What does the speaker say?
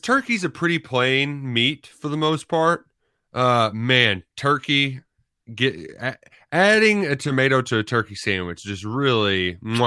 turkey's a pretty plain meat for the most part. Uh, man, turkey get adding a tomato to a turkey sandwich just really mwah,